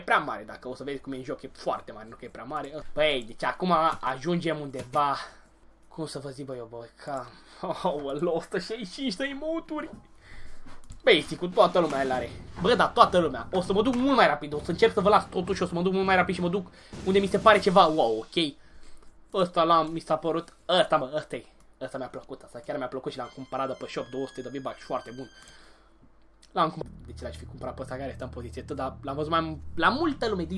prea mare, dacă o să vezi cum e în joc, e foarte mare, nu că e prea mare. Păi, deci acum ajungem undeva... Cum să vă zic, bă, eu, bă, ca... Oh, 165 de emoturi! basic cu toată lumea el are. Bă, da, toată lumea. O să mă duc mult mai rapid, o să încerc să vă las totuși, o să mă duc mult mai rapid și mă duc unde mi se pare ceva wow, ok? Ăsta l-am, mi s-a părut, ăsta mă, ăsta e. Ăsta mi-a plăcut, asta chiar mi-a plăcut și l-am cumpărat de pe shop, 200 de big foarte bun. L-am cumpărat, Deci l-aș fi cumpărat pe ăsta care stă în poziție tot, dar l-am văzut mai la multă lume, deci